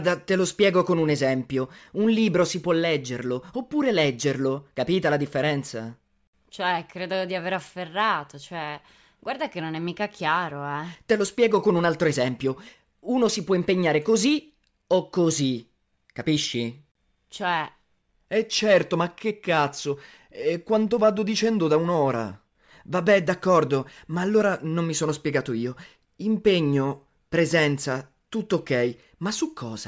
te lo spiego con un esempio. Un libro si può leggerlo, oppure leggerlo. Capita la differenza? Cioè, credo di aver afferrato, cioè... Guarda che non è mica chiaro, eh. Te lo spiego con un altro esempio. Uno si può impegnare così o così. Capisci? Cioè... Eh certo, ma che cazzo? Eh, quanto vado dicendo da un'ora? Vabbè, d'accordo, ma allora non mi sono spiegato io. Impegno, presenza, tutto ok, ma su cosa?